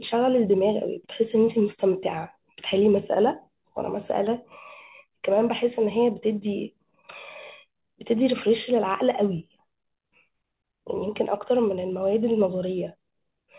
بتشغل الدماغ أوي بتحس إن أنت مستمتعة بتحلي مسألة ورا مسألة كمان بحس إن هي بتدي بتدي ريفريش للعقل أوي يعني يمكن أكتر من المواد النظرية